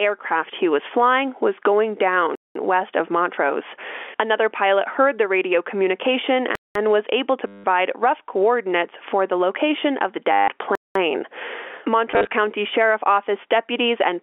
aircraft he was flying was going down west of Montrose. Another pilot heard the radio communication and was able to provide rough coordinates for the location of the downed plane. Montrose County Sheriff Office deputies and